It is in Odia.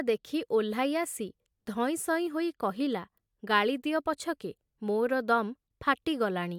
ଦେଖି ଓହ୍ଲାଇଆସି, ଧଇଁସଇଁ ହୋଇ କହିଲା, ଗାଳିଦିଅ ପଛକେ, ମୋର ଦମ୍ ଫାଟିଗଲାଣି ।